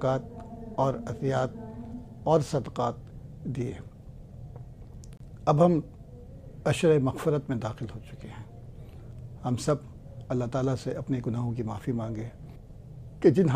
ज़क़़त और अतियात और सदक़ात दिए अब हम अशर मफ़रत में दाखिल हो चुके हैं हम सब अल्लाह ताली से अपने गुनाहों की माफ़ी मांगे कि जिन